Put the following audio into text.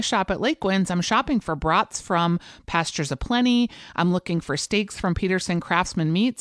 shop at Lakewinds, I'm shopping for brats from Pastures Aplenty. I'm looking for steaks from Peterson Craftsman Meats,